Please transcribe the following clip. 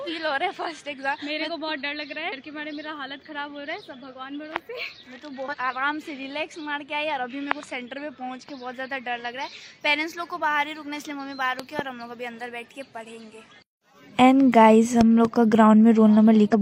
feel हो रहा है फर्स्ट एग्जाम मेरे को बहुत डर लग रहा है डर के मारे मेरा हालत खराब हो रहा है सब भगवान भरोसे मैं तो आराम से रिलैक्स मार के आई और अभी मेरे को सेंटर में पहुँच के बहुत ज़्यादा डर लग रहा है पेरेंट्स लोग को बाहर ही रुकना इसलिए मम्मी बाहर रुके और हम लोग अभी अंदर बैठ के पढ़ेंगे एंड गाइस हम लोग का ग्राउंड में रोल नंबर लिखा